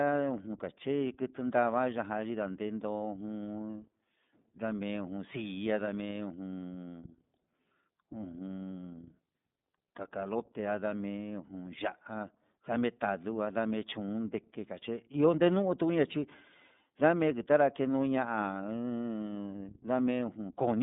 ngache chin dundavaya indan ndedo ojun ndame'e nió silla ndamen ujun, ujun katalote ayeme'e uun ya'á ndame tayua ndame'e chun ke kache ion ndenuu otuya chi ndame ketanra teno'o inña he'e ndame jonia